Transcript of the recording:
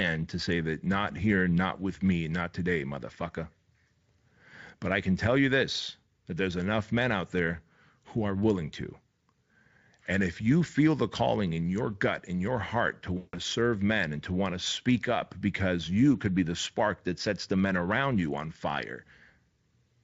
sand to say that not here, not with me, not today, motherfucker. But I can tell you this that there's enough men out there who are willing to. And if you feel the calling in your gut, in your heart, to to serve men and to want to speak up because you could be the spark that sets the men around you on fire,